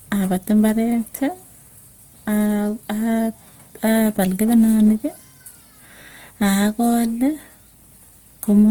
apat imbareti, aa apal kepenaniki, akoli